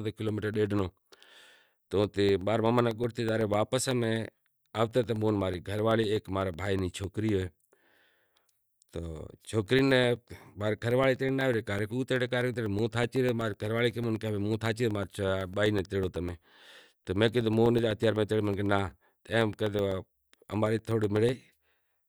کری۔ چھوکری ناں تیڑے ہوں تیڑے گھری آیو اماں ری تھوڑی مڑیئی